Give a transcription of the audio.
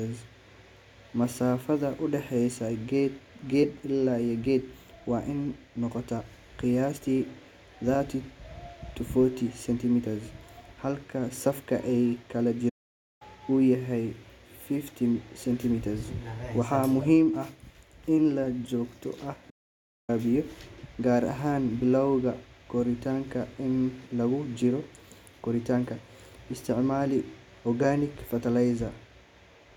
Masaafada u dhaxaysa geed ilaa geed waa in ay noqotaa qiyaastii thirty to forty centimeters, halka safka ay kala jiraan uu yahay fifty centimeters. Waxaa muhiim ah in si joogto ah waraabiyo, gaar ahaan bilowga koritaanka. Inta lagu jiro koritaanka, isticmaali organic fertilizer.